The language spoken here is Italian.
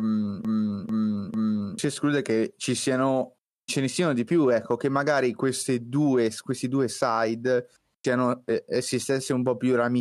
si esclude che ci siano ce ne siano di più, ecco, che magari questi due, questi due side siano essi eh, eh, stessi un po' più